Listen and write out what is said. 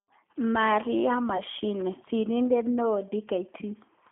Maria Mashingo. Sirindet neooDkt